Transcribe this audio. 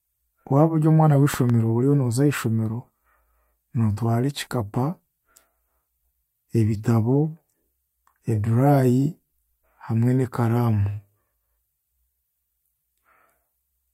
Waaba oryomwana waishomero oriyo nooza ahaishomero, nootwara ekikapa, ebitabo, eduraayi hamwe n'ekaraamu.